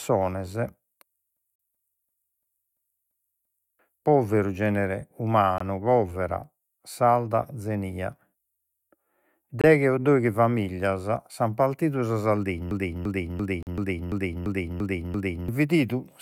persones Poveru genere umanu, Povera sarda zenia. Deghe o doighi familias s'an partidu sa Sardigna, divididu